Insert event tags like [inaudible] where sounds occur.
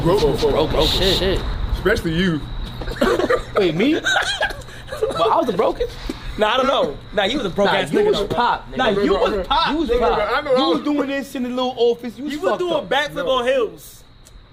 broke before. Broke as shit. Especially you. Wait, me? But [laughs] I was the broken. Nah, I don't know. Nah, you was a broke nah, ass you nigga. Was though, pop, nigga. Nah, you was pop. You was pop. I know you was, doing this in the little office. You was, you was doing up. backflip no. on hills.